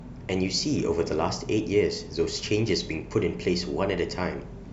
and you see over the last eight years those changes being put in place one at A time